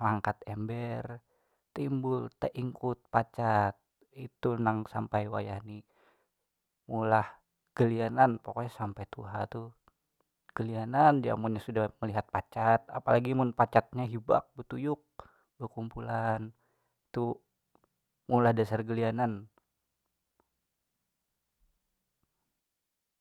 meangkat ember timbul taingkut pacat itu nang sampai wayahni meulah gelianan pokoknya sampai tuha tuh gelianan ja munnya sudah meliat pacat apalagi mun pacatnya hibak betuyuk bekumpulan tu meulah dasar gelianan.